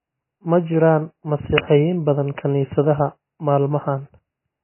Ma jiraan Masiixiyiin badan kaniisaddaha maalmahan